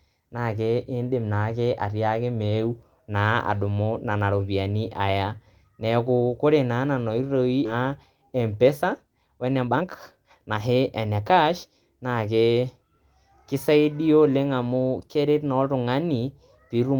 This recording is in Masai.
naake iindim naake atiaki meeu naa adumuo naa nenia iropiyiani aaya, naaku kore naa nena oitoi naa empesa oo ne embaank nashii oone cash keisaidiya oleng amuu keret naa oltungani piitumoki